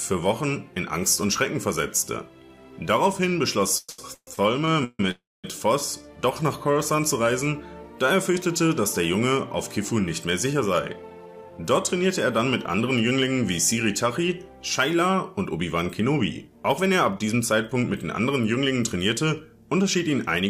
für Wochen in Angst und Schrecken versetzte. Daraufhin beschloss Tholme mit Voss doch nach Coruscant zu reisen da er fürchtete, dass der Junge auf Kifu nicht mehr sicher sei. Dort trainierte er dann mit anderen Jünglingen wie Siri Tachi, Shaila und Obi-Wan Kenobi. Auch wenn er ab diesem Zeitpunkt mit den anderen Jünglingen trainierte, unterschied ihn einiges